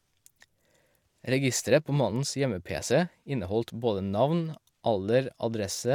Registeret på mannens hjemme-pc inneholdt både navn, alder, adresse